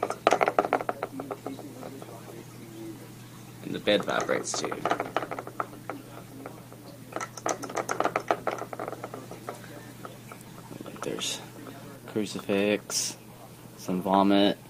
And the bed vibrates too. Like there's crucifix, some vomit.